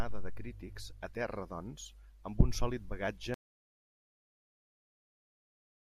de crítics aterra, doncs, amb un sòlid bagatge